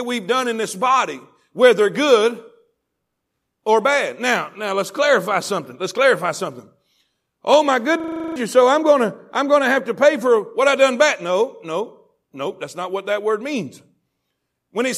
we've done in this body, whether good or bad. Now, now let's clarify something. Let's clarify something. Oh my goodness, preacher, so I'm gonna, I'm gonna have to pay for what I done bad. No, no, no, that's not what that word means. When it